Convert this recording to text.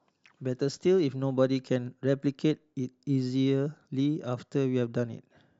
better still if nobody can replicate it after we have done it